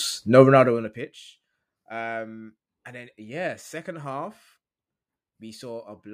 no Ronaldo on the pitch, um, and then yeah, second half we saw a